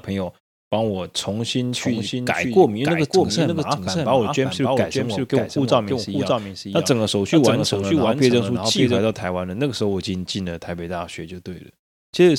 朋友帮我重新去改过名，因为那个整个是很麻烦，把我的 JMC 改成我跟我护照名是一样。那整个手续完成了，然后毕业证书寄回到台湾了。那个时候我已经进了台北大学，就对了。接着